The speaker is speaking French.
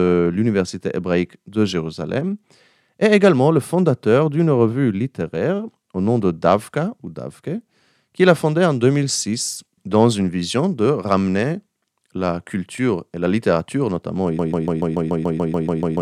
de l'Université hébraïque de Jérusalem, et également le fondateur d'une revue littéraire au nom de Davka ou Davke, qu'il a fondé en 2006 dans une vision de ramener la culture et la littérature, notamment